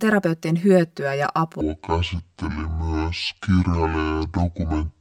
terapeuttien hyötyä ja apua käsitteli myös kirjailija ja dokumenttiohjaaja